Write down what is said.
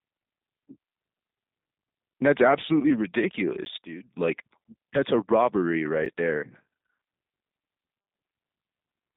That's absolutely ridiculous, dude. Like, that's a robbery right there.